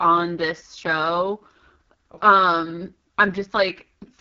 on this show. Okay. Um, I'm just like